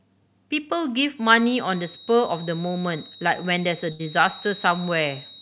people give money on the spur of the moment like when there's a disaster somewhere